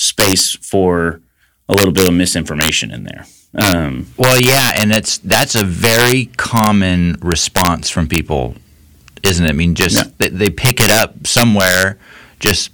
space for a little bit of misinformation in there. Um, well, yeah, and that's that's a very common response from people, isn't it? I mean, just yeah. they, they pick it up somewhere just